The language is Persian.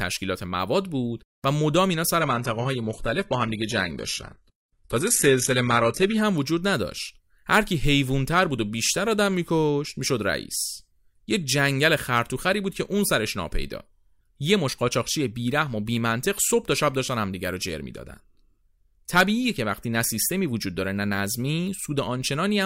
تشکیلات مواد بود و مدام اینا سر منطقه های مختلف با همدیگه جنگ داشتن تازه سلسله مراتبی هم وجود نداشت هر کی حیوانتر بود و بیشتر آدم میکشت میشد رئیس یه جنگل خرتوخری بود که اون سرش ناپیدا یه مش قاچاقچی بیرحم و بیمنطق صبح تا شب داشتن همدیگه رو جر میدادن طبیعیه که وقتی نه سیستمی وجود داره نه نظمی سود آنچنانی هم